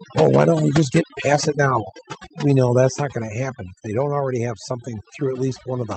oh, why don't they just get past it now? We know that's not going to happen. If they don't already have something through at least one of the